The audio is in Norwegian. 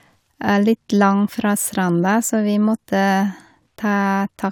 litt lang fra stranda, så vi måtte ta